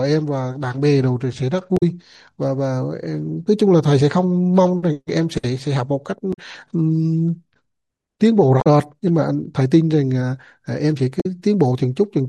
em và bạn bè đồ thì sẽ rất vui và và em, nói chung là thầy sẽ không mong rằng em sẽ sẽ học một cách ừm, tiến bộ rõ rệt nhưng mà anh- thầy tin rằng à, à, em sẽ cứ tiến bộ từng chút từng